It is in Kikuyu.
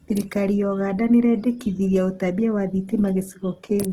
Thirikari ya ũganda nĩrendekithĩrĩria ũtambia wa thitima gĩcigo kĩu